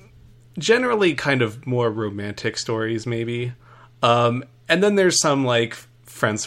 generally kind of more romantic stories, maybe. Um, and then there's some like Francois